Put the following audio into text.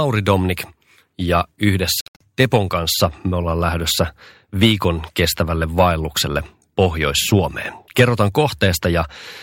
Lauri Domnik ja yhdessä Tepon kanssa me ollaan lähdössä viikon kestävälle vaellukselle Pohjois-Suomeen. Kerrotaan kohteesta ja,